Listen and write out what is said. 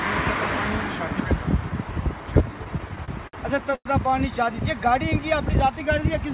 اچھا تدا پانی شادی یہ گاڑی ان کی اپنی ذاتی گاڑی تھی یا کسی